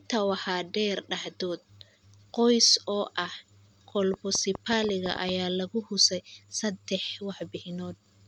Intaa waxaa dheer, dhacdo qoys oo ah colpocephaliga. ayaa lagu xusay saddex warbixinood.